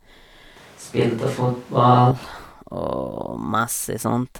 Spilte fotball og masse sånt.